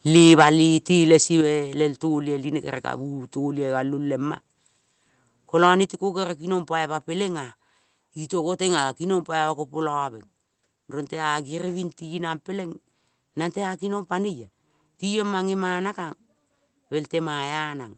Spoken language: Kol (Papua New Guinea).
lema lete lese melel talioi line kere kabutolioi galong lengma, kolo netekokene kinong poima pelengea, itogo teng ea ka kinong poima kakopolobe. Rongtea giriving tinang. Peleng nangtea kinong panoiea tiong mangemana kangpel tamaea nang.